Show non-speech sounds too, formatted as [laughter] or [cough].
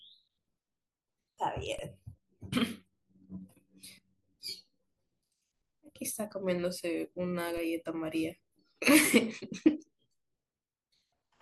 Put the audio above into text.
Está bien. Aquí está comiéndose una galleta María. [laughs]